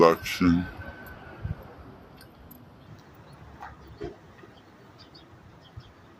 Production.